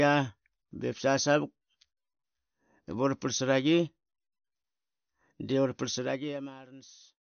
bip sasavnk ivuraparlsaraiqi di ura parkraiqi la ma rla nas.